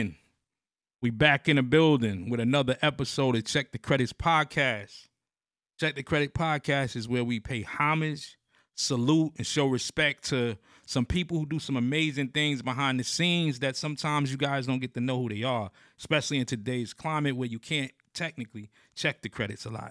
we back in the building with another episode of Check Tha Credits podcast. Check the Credit podcast is where we pay homage, salute, and show respect to some people who do some amazing things behind the scenes that sometimes you guys don't get to know who they are, especially in today's climate where you can't technically check the credits a lot.